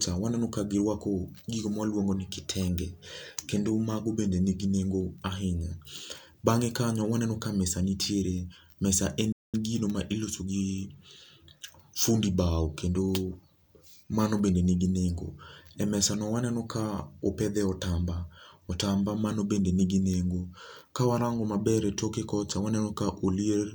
waneno ka girwako gigo mwaluongo ni kitenge, kendo mago bende nigi nengo ahinya. Bang'e kanyo waneno ka mesa nitiere, mesa en gino ma iloso gi fundi bao kendo, mano bende nigi nengo. E mesano waneno ka opedhe otamba, otamba mano bende nigi nengo, kawarango maber e toke kocha waneno ka olier